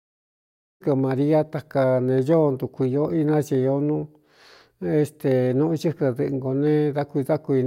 nuꞌu ñɨ́kɨ maria taka ne ñóo ntuku īo inañee o n éstē nuꞌu cɨ́kɨ dɨꞌɨngo ne dá kuidá kuī